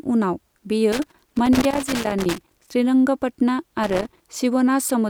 उनाव, बेयो मानड्या जिल्लानि श्रीरंगपटना आरो शिवनासमुद्रआव